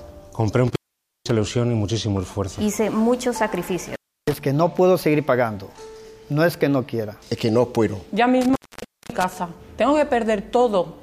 Compré un ilusión y muchísimo esfuerzo. Hice muchos sacrificios. que no puedo seguir pagando. No es que no quiera. Es que no puedo. Ya mismo casa. Tengo que perder todo,